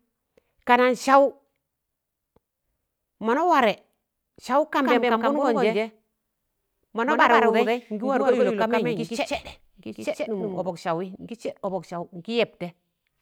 kanan saụ mọna ware saụ kambem kambụṇọn je mọna ɓare wụrei ngi wargọ ile kamẹi ngi sẹḍẹ ngi sẹḍẹ nụm ọbọk saụ ngi yepte